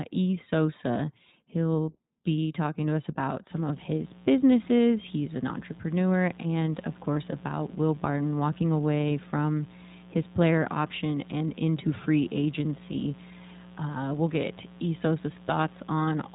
E. Sosa. He'll be talking to us about some of his businesses. He's an entrepreneur, and of course, about Will Barton walking away from his player option and into free agency. Uh, we'll get E. Sosa's thoughts on